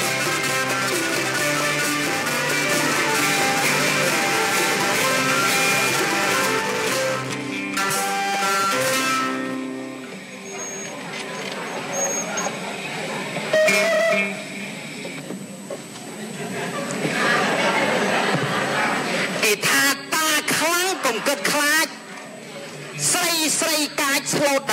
មិនគិតខ្លាចស្រីស្រីកាចឆ្លូត